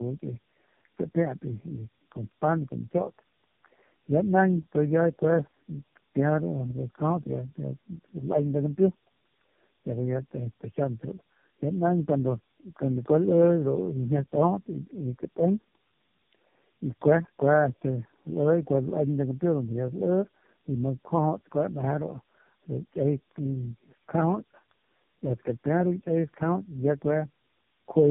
bu ki kapiayp y kun pan y cun nchaut y ya naañ ya kue lapia ru stakjajauts y ya lañ nda guimpiu y bijiy ya taxant ru y ya naañ cuando ya kue lii ru mjie staut y kateng y y kue lii y kue lañ nda gampiu donde ya dali y ma kue kjuajauts meje ru kiay stajajauts y ast ke lapia kiay stakjajauts ya kue kjuiy